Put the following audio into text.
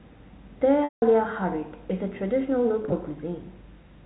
Teh Halia Tarik is a traditional local cuisine